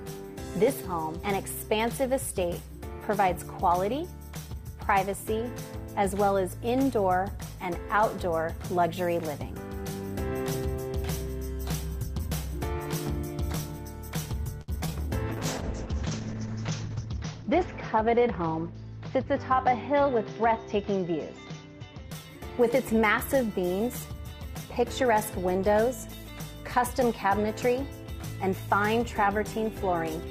This home, an expansive estate, provides quality, privacy, as well as indoor and outdoor luxury living. This coveted home sits atop a hill with breathtaking views. With its massive beams, picturesque windows, custom cabinetry, and fine travertine flooring